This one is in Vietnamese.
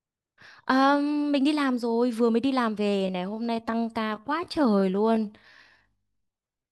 à, mình đi làm rồi, vừa mới đi làm về này, hôm nay tăng ca quá trời luôn.